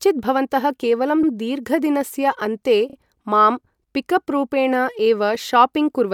भवन्तः केवलं दीर्घदिनस्य अन्ते मां पिकअपरूपेण एव शॉपिङ्गं